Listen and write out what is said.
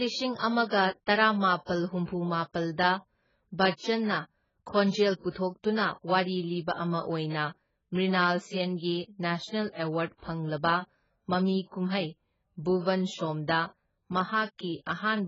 ꯂꯤꯁꯤꯡ ꯑꯃꯒ ꯇꯔꯥꯃꯥꯄꯜ ꯍꯨꯝꯐꯨꯃꯥꯄꯜꯗ ꯕꯆꯆꯟꯅ ꯈꯣꯟꯖꯦꯜ ꯄꯨꯊꯣꯛꯇꯨꯅ ꯋꯥꯔꯤ ꯂꯤꯕ ꯑꯃ ꯑꯣꯏꯅ ꯃ꯭ꯔ꯭ꯤꯅꯥꯜ ꯁꯦꯟꯒꯤ ꯅꯦꯁꯅꯦꯜ ꯑꯦꯋꯥꯔꯗ ꯐꯪꯂꯕ ꯃꯃꯤ ꯀꯨꯝꯍꯩ ꯚꯨꯕꯟ ꯁꯣꯝꯗ ꯃꯍꯥꯛꯀꯤ ꯑꯍꯥꯟꯕ